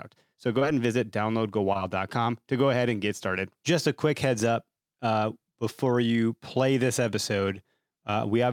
out. So go ahead and visit downloadgowild.com to go ahead and get started. Just a quick heads up uh, before you play this episode. Uh, we